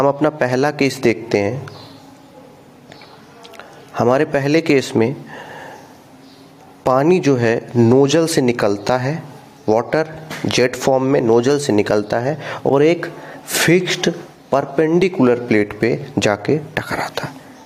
हम अपना पहला केस देखते हैं हमारे पहले केस में पानी जो है नोजल से निकलता है वाटर जेट फॉर्म में नोजल से निकलता है और एक फिक्स्ड परपेंडिकुलर प्लेट पे जाके टकराता है